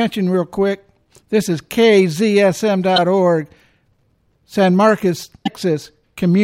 attention real quick, this is KZSM.org, San Marcos, Texas